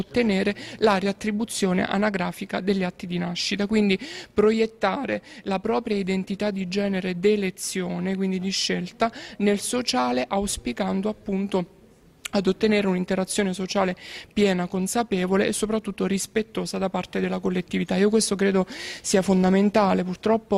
ottenere la riattribuzione anagrafica degli atti di nascita, quindi proiettare la propria identità di genere d'elezione, quindi di scelta, nel sociale auspicando appunto ad ottenere un'interazione sociale piena, consapevole e soprattutto rispettosa da parte della collettività. Io questo credo sia fondamentale, purtroppo